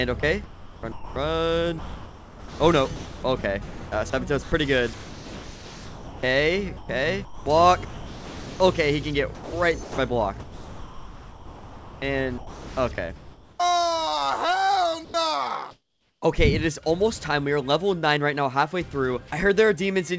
okay. Run, run, run. Oh, no. Okay. Uh, Sabito's pretty good. Okay, okay. Block. Okay, he can get right through my block. And, okay. Oh, hell no! Okay, it is almost time. We are level 9 right now, halfway through. I heard there are demons in